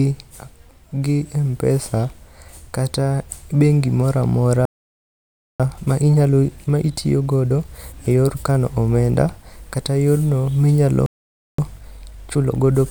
gi m-pesa kata bengi moro amora ma itiyo godo eyor kano omenda kata yorno minyalo chulo godo [cs6